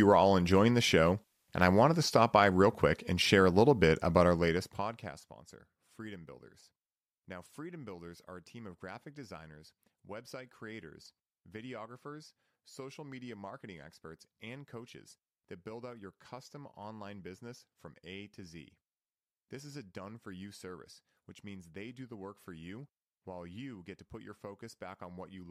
you are all enjoying the show, and I wanted to stop by real quick and share a little bit about our latest podcast sponsor, Freedom Builders. Now, Freedom Builders are a team of graphic designers, website creators, videographers, social media marketing experts, and coaches that build out your custom online business from A to Z. This is a done for you service, which means they do the work for you while you get to put your focus back on what you